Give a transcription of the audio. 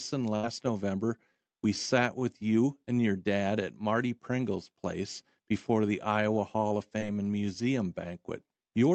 last November, we sat with you and your dad at Marty Pringle's place before the Iowa Hall of Fame and Museum banquet. Your